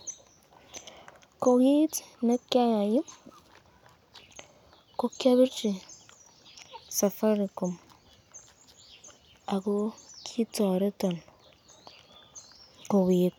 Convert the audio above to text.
ko kit nekyayai ko kyabirchi safaricom ,ako kitoretin kowekwan